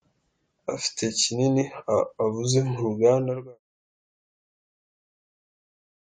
Afite kinini avuze mu ruganda rwacu rw’umuziki muri Senegal….